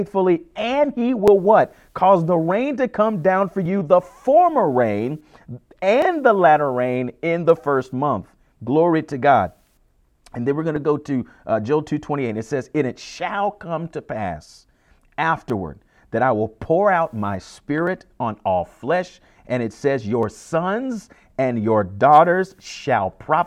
faithfully, and he will what? Cause the rain to come down for you, the former rain and the latter rain in the first month. Glory to God. And then we're going to go to uh, Joel 2:28. It says, "And it shall come to pass afterward that I will pour out my spirit on all flesh." And it says, "Your sons and your daughters shall